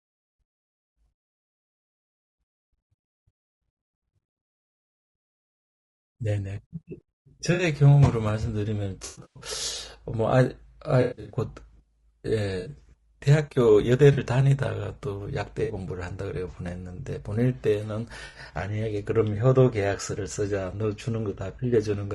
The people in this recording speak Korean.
네네. 저의 경험으로 말씀드리면 저도 뭐 아, 아이들이 곧 예, 대학교 여대를 다니다가 또 약대 공부를 한다 그래 보냈는데 보낼 때는 아니에게 그럼 효도 계약서를 쓰자 너 주는 거 다 빌려주는